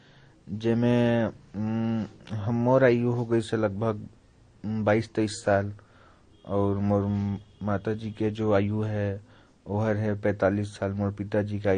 मोर आयु है बाइस साल। माता जी के आयु है पैतालीस साल। मोर पिता जी के